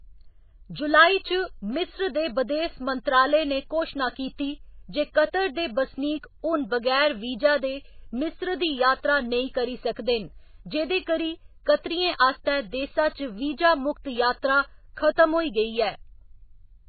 जुलाई च, मिस्र दे बदेस मंत्रालय ने घोशना कीती जे कतर दे बसनीक हून बगैर वीजा दे मिस्र दी यात्रा नेईं करी सकदे न, जेह्‌‌‌दे करी कतरियें आस्तै देसा च वीजा मुक्त यात्रा खत्म होई गेई ऐ।